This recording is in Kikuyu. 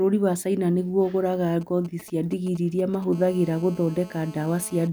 Bũrũri wa China nĩguo ũgũraga ngothi cia ndigiri iria mahũthĩraga gũthondeka ndawa cia